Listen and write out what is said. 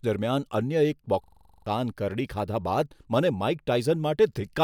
દરમિયાન અન્ય એક કાન કરડી ખાધા બાદ મને માઇક ટાયસન માટે ધિક્કાર